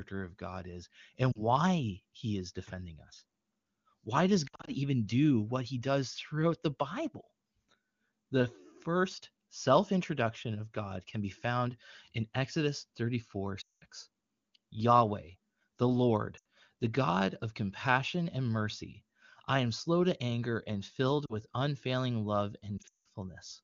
of God is and why he is defending us. Why does God even do what he does throughout the Bible? The first self introduction of God can be found in Exodus 34 6. Yahweh, the Lord, the God of compassion and mercy, I am slow to anger and filled with unfailing love and faithfulness.